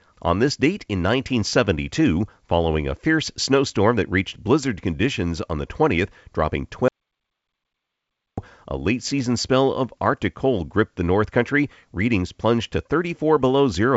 On this date in 1972, following a fierce snowstorm that reached blizzard conditions on the 20th, dropping 12 a late season spell of Arctic cold gripped the North Country. Readings plunged to 34 below zero